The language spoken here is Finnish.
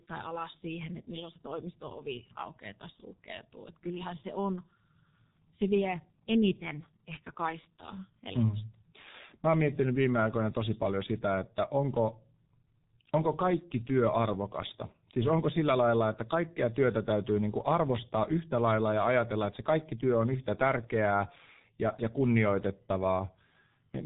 tai alas siihen, että milloin se toimisto-ovi aukeaa tai sulkeutuu. Et kyllähän se on, se vie eniten ehkä kaistaa elämästä. Mm. Mä oon miettinyt viime aikoina tosi paljon sitä, että onko, onko kaikki työ arvokasta – Siis onko sillä lailla, että kaikkea työtä täytyy niin kuin arvostaa yhtä lailla ja ajatella, että se kaikki työ on yhtä tärkeää ja, ja kunnioitettavaa. M-